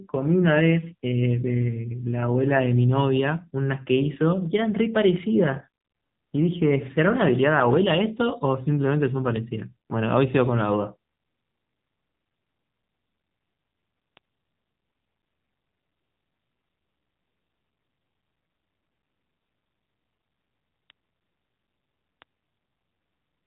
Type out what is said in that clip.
comí una vez eh, de la abuela de mi novia, unas que hizo, y eran re parecidas. Y dije, ¿será una habilidad de abuela esto o simplemente son parecidas? Bueno, hoy sigo con la duda.